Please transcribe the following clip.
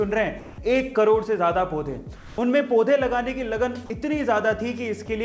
सुन रहे हैं एक करोड़ से ज़्यादा पौधे उनमें पौधे लगाने की लगन इतनी ज़्यादा थी कि इसके लिए